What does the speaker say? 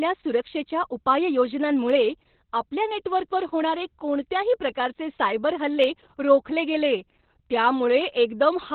सुरक्षेच्या उपाययोजनांमुळे आपल्या नेटवर्कवर होणारे कोणत्याही प्रकारचे सायबर हल्ले रोखले गेले, त्यामुळे एकदम